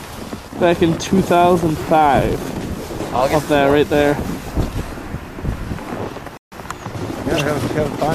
back in 2005. August Up there, right there. Yeah, have, have fond